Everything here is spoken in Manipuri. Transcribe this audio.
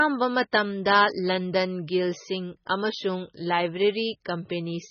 ꯃꯇꯝꯗ ꯂꯟꯗꯟ ꯒꯤꯜꯁꯤꯡ ꯑꯃꯁꯨꯡ ꯂꯥꯏꯕ꯭ꯔꯦꯔꯤ ꯀꯝꯄꯦꯅꯤꯁꯤꯡꯅ